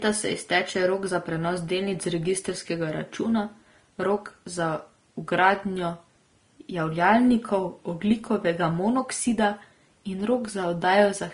se izteče rok za prenos delnic z registrskega računa, rok za vgradnjo javljalnikov ogljikovega monoksida in rok za oddajo